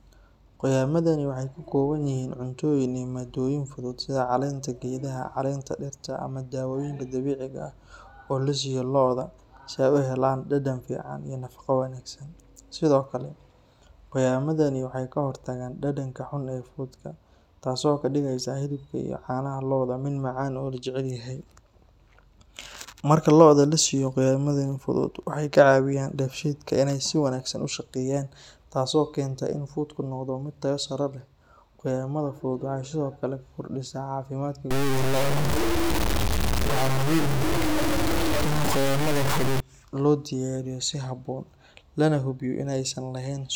Qoyamadani waxay ka kooban yihiin cuntooyin iyo maaddooyin fudud sida caleenta geedaha, caleenta dhirta, ama daawooyinka dabiiciga ah oo la siiyo lo'da si ay u helaan dhadhan fiican iyo nafaqo wanaagsan. Sidoo kale, qoyamadani waxay ka hortagaan dhadhanka xun ee fudka, taasoo ka dhigaysa hilibka iyo caanaha lo'da mid macaan oo la jecel yahay. Marka lo'da la siiyo qoyamadan fudud, waxay ka caawiyaan dheefshiidka inay si wanaagsan u shaqeeyaan, taasoo keenta in fudku noqdo mid tayo sare leh. Qoyamada fudud waxay sidoo kale ka hortagaan cudurrada caloosha iyo kuwa kale ee saameeya fudka, taas oo kordhisa caafimaadka guud ee lo'da. Waxaa muhiim ah in qoyamada fudud loo diyaariyo si habboon, lana hubiyo in aysan lahayn